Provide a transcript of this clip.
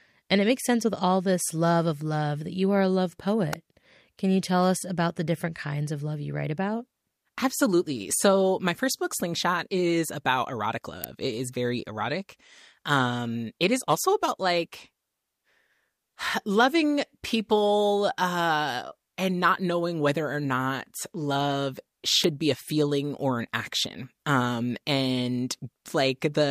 And it makes sense with all this love of love that you are a love poet. Can you tell us about the different kinds of love you write about? Absolutely. So, my first book, Slingshot, is about erotic love. It is very erotic. Um, it is also about like loving people uh, and not knowing whether or not love should be a feeling or an action. Um, and like